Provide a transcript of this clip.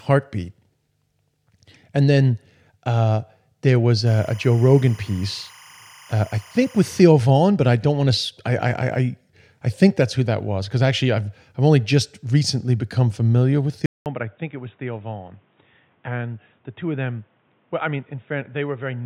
heartbeat and then uh, there was a, a, joe rogan piece uh, i think with theo von but i don't want to I, I i I think that's who that was because actually I've I've only just recently become familiar with Theo Von, but I think it was Theo Von, and the two of them. Well, I mean, in fairness, they were very